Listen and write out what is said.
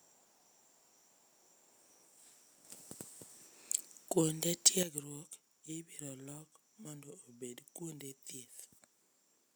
Kuonde tiegruok ibiro lok mondo obed kuonde thieth.